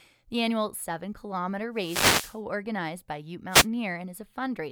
The annual seven kilometer race is co organized by Ute Mountaineer and is a fundraiser